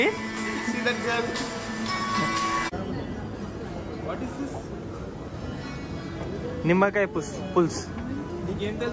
See that girl. what is this? Nimbakai pulse. The game tells